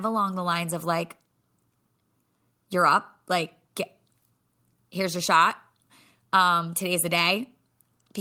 of along the lines of like, you're up, like, get, here's your shot. Um, today's the day